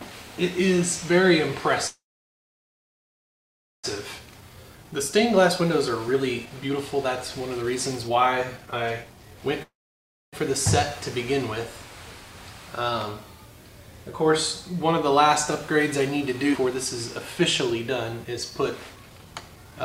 it is very impressive. The stained glass windows are really beautiful. That's one of the reasons why I went for the set to begin with. Um, of course, one of the last upgrades I need to do before this is officially done is put